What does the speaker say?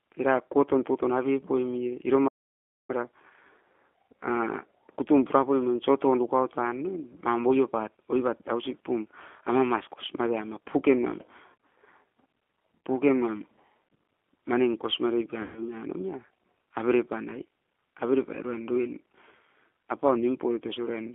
era koton tutun aveu poimi'e iro mara mara a kutun pura poim oin soton dukautoa noin? Nam voio pat oivat ausi pum, amamas kosmare ama puke mam. Pukem nuam maning kos'mare pia nom'ia-nom'ia avere pan ai, avere pai ruain duin apau nimpoit osuven